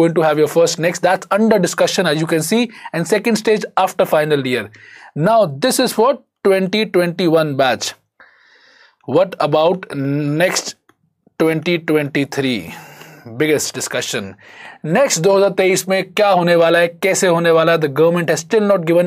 going to have your first NExT that's under discussion as you can see and second stage after final year now this is for 2021 batch what about NExT 2023 biggest discussion NExT 2023 में क्या होने वाला है कैसे होने वाला The government has still not given